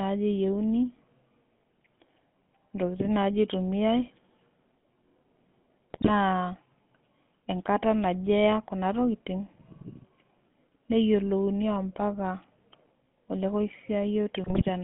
naaje eyieuni, ntokitin naaje itumiae. naa enkata naje eya kuna tokitin. neyiolouni ampaka, olekosiayio otumi